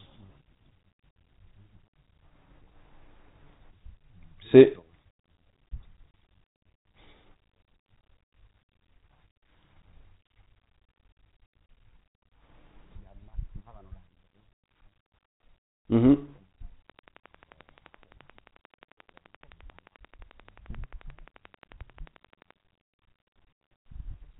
Sì, Mh-mh.